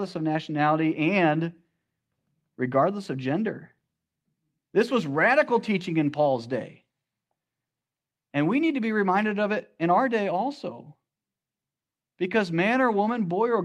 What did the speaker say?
of nationality, and regardless of gender. This was radical teaching in Paul's day. And we need to be reminded of it in our day also. Because man or woman, boy or